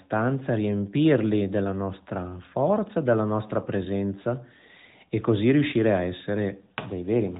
stanza, riempirli della nostra forza, della nostra presenza e così riuscire a essere dei veri